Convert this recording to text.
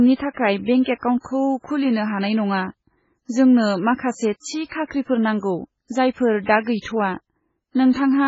नोंनि थाखाय बेंक एकाउन्टखौ खुलिनो हानाय नङा। जोंनो माखासे थि खाख्रिफोर नांगौ जायफोर दा गैथवा। नोंथांहा